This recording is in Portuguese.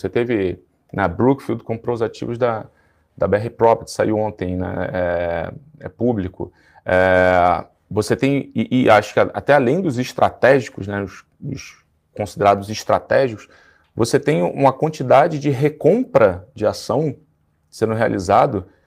Você teve na né, Brookfield comprou os ativos da, da BR Property, saiu ontem, né? é, é público. É, você tem, e, e, acho que até além dos estratégicos, né? os, os considerados estratégicos, você tem uma quantidade de recompra de ação sendo realizado